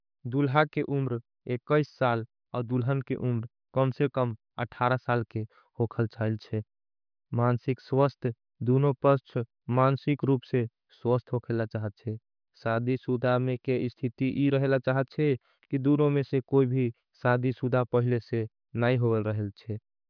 दुलहा के उम्र इक्कीस साल और दुलहन के उम्र कम से कम अठारह साल के होखल चाहिए। मांसिक स्वस्त, दुनों पस्च मांसिक रूप से स्वस्त होखेला चाहते हैं। साधी सुदा में के इस्थिती इह रहेला चाहते हैं कि दुरों में से कोई भी साधी सुदा पहले से नहीं होगा रहेल चाहते हैं।